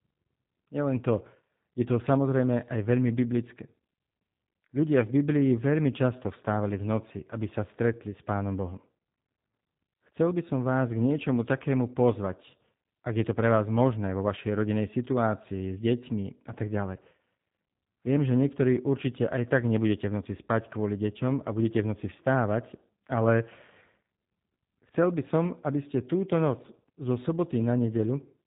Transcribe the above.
Nielen to, je to samozrejme aj veľmi biblické. Ľudia v Biblii veľmi často vstávali v noci, aby sa stretli s Pánom Bohom. Chcel by som vás k niečomu takému pozvať, ak je to pre vás možné vo vašej rodinej situácii, s deťmi a tak ďalej. Viem, že niektorí určite aj tak nebudete v noci spať kvôli deťom a budete v noci vstávať, ale Chcel by som, aby ste túto noc zo soboty na nedeľu,